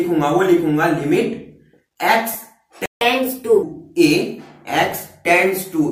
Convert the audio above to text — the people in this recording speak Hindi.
लिखूंगा वो लिखूंगा limit x tends to a x tends to